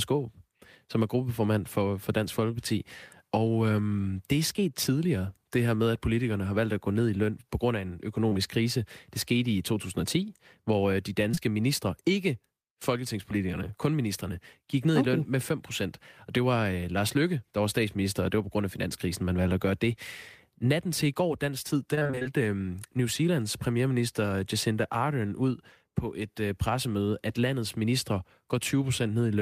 Skåb, som er gruppeformand for, for Dansk Folkeparti. Og øhm, det er sket tidligere, det her med, at politikerne har valgt at gå ned i løn på grund af en økonomisk krise. Det skete i 2010, hvor øh, de danske ministre, ikke folketingspolitikerne, kun ministerne, gik ned okay. i løn med 5%. Og det var øh, Lars Lykke, der var statsminister, og det var på grund af finanskrisen, man valgte at gøre det. Natten til i går dansk tid, der meldte øh, New Zealands premierminister Jacinda Ardern ud på et øh, pressemøde, at landets ministre går 20% ned i løn.